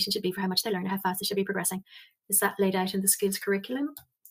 should be for how much they learn and how fast they should be progressing is that laid out in the school's curriculum